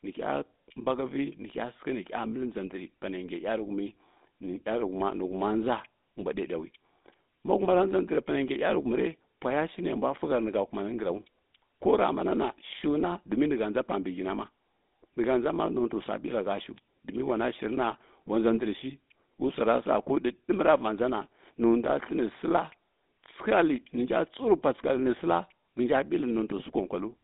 nihə mbtəvi nihə sikhə nihə məli nʒa ndri pane nga yəruhumi niyarighama nihuma nʒa mbua ɗaɗui humi niyarighama nihuma nʒa mbua ɗeɗaui mahuma ranja ndri panənga yaru ghami re payashne mbua sihəri nihə kumani ngrauu ko ramanana shwana domin nihə nza nʒa pa mbihəi na ma, nihə nʒa ma nontu sua ɓilahə shu domi wana shirina ula nʒa ndrishi wusa rasa ko ɗiɗima ravaʒana nundla thəni sila tsikhələ ninja tsuri pua tsikhlə nisela shənja ɓila ninotusui kokwalu